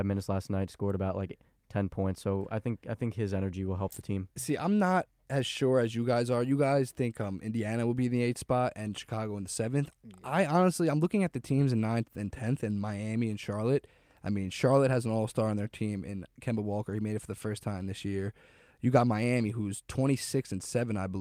minutes last night, scored about like 10 points. So I think I think his energy will help the team. See, I'm not as sure as you guys are. You guys think um, Indiana will be in the eighth spot and Chicago in the seventh. I honestly, I'm looking at the teams in ninth and tenth, and Miami and Charlotte. I mean, Charlotte has an all star on their team in Kemba Walker. He made it for the first time this year. You got Miami, who's 26 and 7, I